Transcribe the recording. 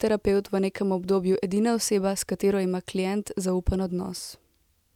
psihoterapevt v nekem obdobju edina oseba, s katero ima klient zaupen odnos.